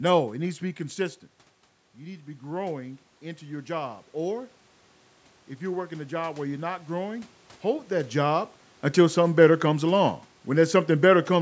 No, it needs to be consistent. You need to be growing into your job. Or if you're working a job where you're not growing, hold that job until something better comes along. When there's something better comes